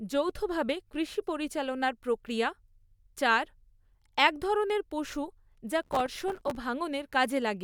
যৌথভাবে কৃষি পরিচালনার প্রক্রিয়া চার এক ধরনের পশু যা কর্ষণ ও ভাঙনের কাজে লাগে।